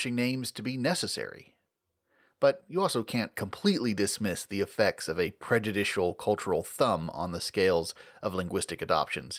names to be necessary. But you also can't completely dismiss the effects of a prejudicial cultural thumb on the scales of linguistic adoptions,